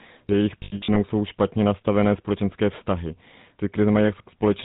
že jejich příčinou jsou špatně nastavené společenské vztahy. Ty krize mají jak společnou